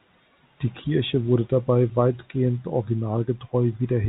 Die Kirche wurde dabei weitgehend originalgetreu